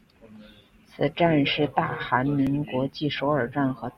此站是大韩民国继首尔站和